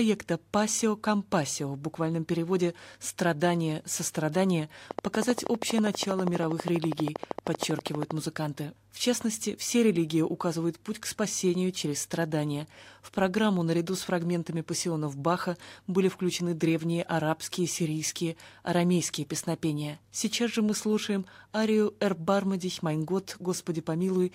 проекта «Пассио Компассио» в буквальном переводе «страдание, сострадание» – показать общее начало мировых религий, подчеркивают музыканты. В частности, все религии указывают путь к спасению через страдания. В программу наряду с фрагментами пассионов Баха были включены древние арабские, сирийские, арамейские песнопения. Сейчас же мы слушаем арию «Эрбармадих Майнгот, Господи помилуй»